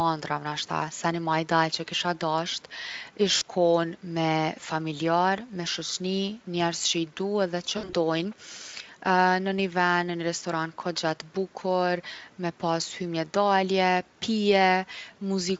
andrrave nashta, seni ma ideal që kisha dasht ish kon me familjarë, me shoqni, me njerz që i du edhe mdojnë. Në ni ven, në ni restoran kogja t’bukur. Me pas hymje dalje, pije, muzikë